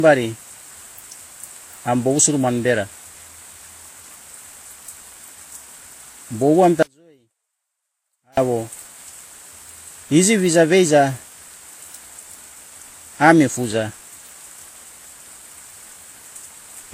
sumbari am bowu suru manu dera bowu amta awo iji viza veiza ami fuza